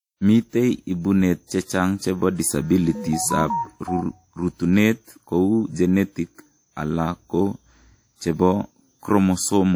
Miten ibunet chechang' chebo disabilities ab rutuunet, kouu genetic ala ko chebo chromosomal